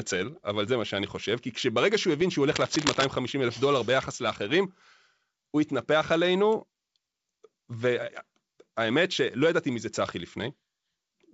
מתנצל, אבל זה מה שאני חושב, כי כשברגע שהוא הבין שהוא הולך להפסיד 250 אלף דולר ביחס לאחרים, הוא התנפח עלינו, והאמת שלא ידעתי מי זה צחי לפני,